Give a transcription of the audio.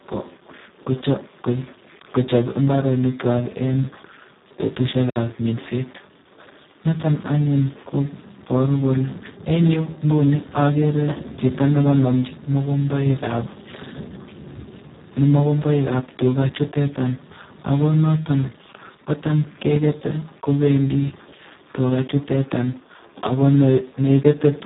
kochab imbarenikwak eng betushekab minset, niton anyun kobarun kole eng yu inguni agere chito nekanamchi mokombeikab tuka chutetan, ako noton kotam kekete kobendi tukachuteta akobendi